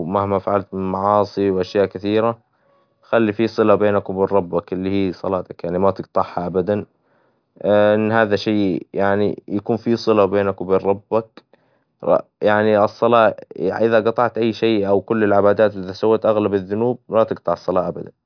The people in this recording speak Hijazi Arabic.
ومهما فعلت معاصي وأشياء كثيرة خلي في صلة بينك وبين ربك، إللي هي صلاتك يعني ما تقطعها ابدا، إن هذا شي يعني يكون في صلة بينك وبين ربك يعني الصلاة إذا قطعت أي شي أو كل العبادات إذا سويت أغلب الذنوب ما تقطع الصلاة أبدا.